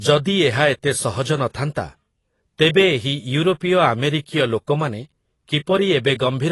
ଯଦି ଏହା ଏତେ ସହଜ ନଥାନ୍ତା, ତେବେ ଏହି ୟୁରୋପୀୟ ଆମେରୀକୀୟ ଲୋକମାନେ କିପରି ଏବେ ଗମ୍ଭୀରତାର